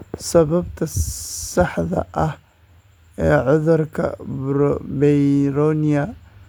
Sababta saxda ah ee cudurka Peyronie